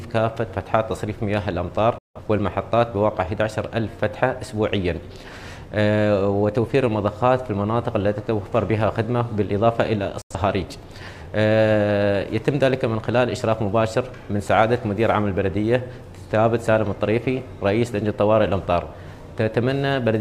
كافة فتحات تصريف مياه الأمطار والمحطات بواقع 11 ألف فتحة أسبوعياً أه، وتوفير المضخات في المناطق التي توفر بها خدمة بالإضافة إلى الصهاريج آه، يتم ذلك من خلال إشراف مباشر من سعادة مدير عام البلدية ثابت سالم الطريفي رئيس لجنة طوارئ الأمطار تتمنى بلدية